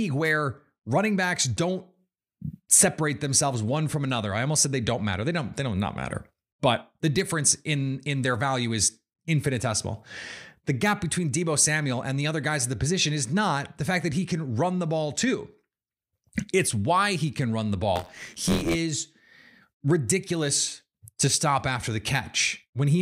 where running backs don't separate themselves one from another. I almost said they don't matter. They don't they don't not matter. But the difference in in their value is infinitesimal. The gap between Deebo Samuel and the other guys at the position is not the fact that he can run the ball too. It's why he can run the ball. He is ridiculous to stop after the catch. When he